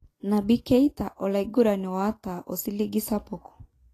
Naby Keita:Olaigurani ota osiligi sapuk.